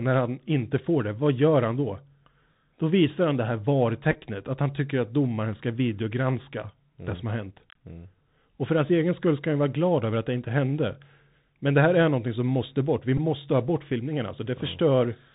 när han inte får det, vad gör han då? Då visar han det här vartecknet, att han tycker att domaren ska videogranska mm. det som har hänt. Mm. Och för hans egen skull ska han vara glad över att det inte hände. Men det här är någonting som måste bort. Vi måste ha bort filmningen alltså. det ja. förstör